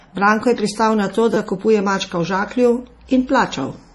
Branko je pristal na to, da kupuje mačka v žaklju, in plačal.